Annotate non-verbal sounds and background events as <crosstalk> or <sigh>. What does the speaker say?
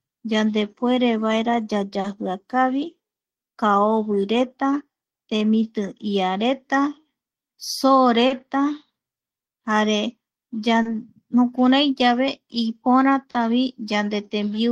yandepuere vaera yayajia kavi kaovireta reta, temiti iareta, sooreta jare yan jokurai yave iporata <noise> yande tembiupe